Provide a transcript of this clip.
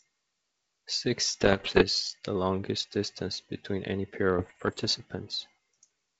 Six steps is the longest distance between any pair of participants.